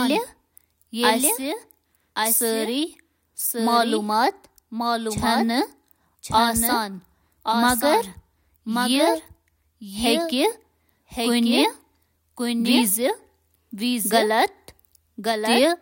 چُھ مدد